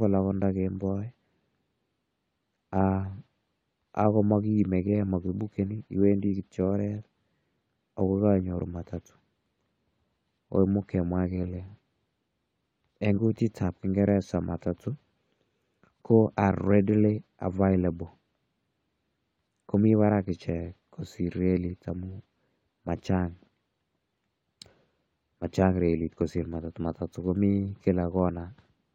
tugul akot nda kemboi ako ma kiimi gei makipukeni. Iwendi kityo oret ako ka inyoru matatu. Ko imuch kemwa kele eng' kutit ap kingeresa matatu ko (ce)are readily available. Ko mi parak ichek kosir relit amu ma chang', ma chang' relit kosir matatu. Matatu komi kila konait